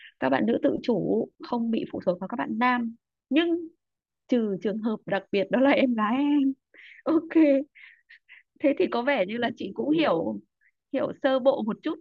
các bạn nữ tự chủ không bị phụ thuộc vào các bạn nam. Nhưng trừ trường hợp đặc biệt đó là em gái em. Ok, thế thì có vẻ như là chị cũng hiểu hiểu sơ bộ một chút